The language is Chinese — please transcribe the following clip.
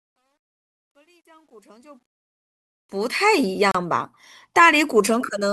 城和丽江古城就不太一样吧。大理古城可